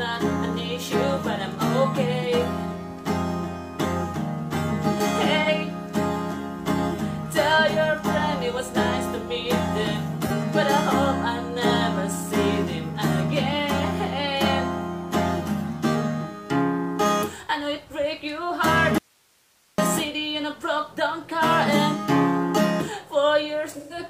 not an issue, but I'm okay. Hey, tell your friend it was nice to meet them, but I hope I never see them again. I know it break you hard.